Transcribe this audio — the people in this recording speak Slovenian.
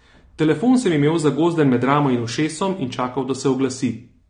Telefon sem imel zagozden med ramo in ušesom in čakal, da se oglasi.